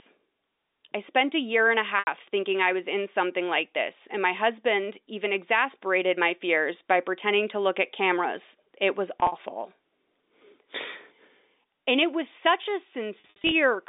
I spent a year and a half thinking I was in something like this, and my husband even exasperated my fears by pretending to look at cameras. It was awful. and it was such a sincere